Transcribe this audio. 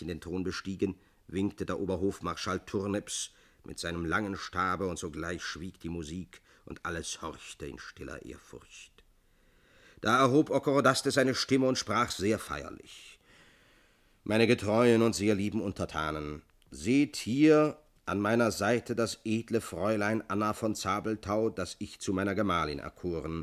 den Thron bestiegen, winkte der Oberhofmarschall Turneps mit seinem langen Stabe, und sogleich schwieg die Musik, und alles horchte in stiller Ehrfurcht. Da erhob Okrodastes seine Stimme und sprach sehr feierlich. Meine getreuen und sehr lieben Untertanen, seht hier an meiner Seite das edle Fräulein Anna von Zabelthau, das ich zu meiner Gemahlin erkoren.